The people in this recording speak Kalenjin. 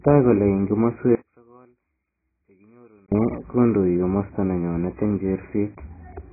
kole eng kimoswek sokol chekinyorune kondoi kimosta nenyonet eng xherset.